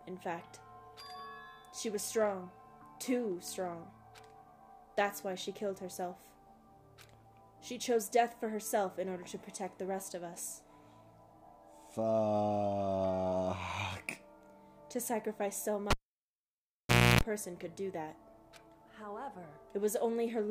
in fact. She was strong. Too strong. That's why she killed herself. She chose death for herself in order to protect the rest of us. Fuck. To sacrifice so much. person could do that. However, it was only her